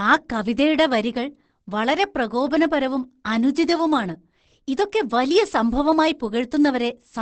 ആ കവിതയുടെ വരികള്‍ വളരെ പ്രകോപനപരവും അനുചിതവുമാണ്, ഇതൊക്കെ വലിയ സംഭവമായി പുകഴ്ത്തുന്നവരെ